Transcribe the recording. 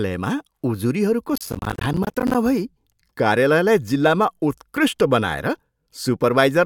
कार्यालयमा उजुरीहरूको समाधान मात्र नभई कार्यालयलाई जिल्लामा उत्कृष्ट बनाएर सुपरवाइजरले